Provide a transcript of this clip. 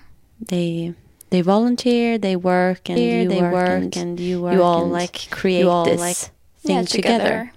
they they volunteer they work and you work and you all like create this thing yeah, together. together